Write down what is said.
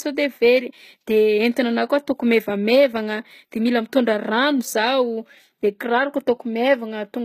sao de very de entananahy koa ataoko maivamaivagna de mila mitondra rano zaho, de kiraro ataoko maivanga tonga